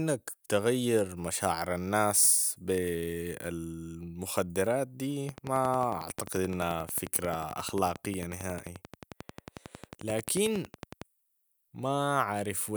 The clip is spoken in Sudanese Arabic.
انك تغير مشاعر الناس بالمخدرات دي ما اعتقد انها فكرة اخلاقية نهائي، لكن ما عارف